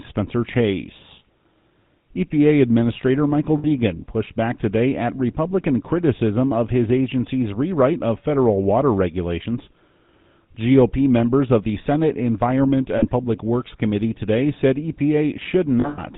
Spencer Chase. EPA Administrator Michael Regan pushed back today at Republican criticism of his agency's rewrite of federal water regulations. GOP members of the Senate Environment and Public Works Committee today said EPA should not